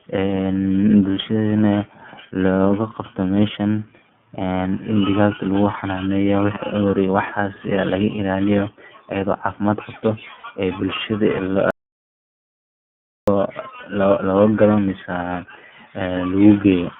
Ah, bulshadna looga qabto meeshan, ah, in digaagta lagu xannaaneyo, wixii cudhur iyo waxas lagaga ilaaliyo, aydu caafimaad u qabto. Eh, bulshada lo, loogaa galanaysa, ah, luugu geeyo.